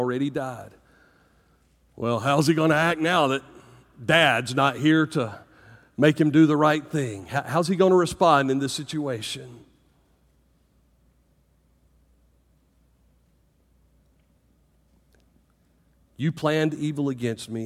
already died. Well, how's he going to act now that dad's not here to make him do the right thing? How's he going to respond in this situation? You planned evil against me,